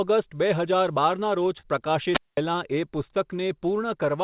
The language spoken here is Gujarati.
ઓગસ્ટ બે હજાર બારના રોજ પ્રકાશિત થયેલાં એ પુસ્તકને પૂર્ણ